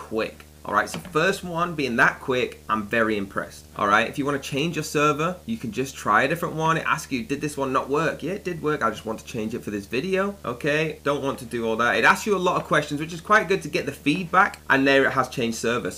quick. All right, so first one being that quick, I'm very impressed. All right, if you wanna change your server, you can just try a different one. It asks you, did this one not work? Yeah, it did work. I just want to change it for this video. Okay, don't want to do all that. It asks you a lot of questions, which is quite good to get the feedback. And there it has changed server.